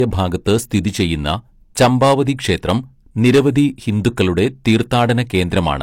ഹൃദയഭാഗത്ത് സ്ഥിതി ചെയ്യുന്ന ചമ്പാവതി ക്ഷേത്രം നിരവധി ഹിന്ദുക്കളുടെ തീർത്ഥാടന കേന്ദ്രമാണ്.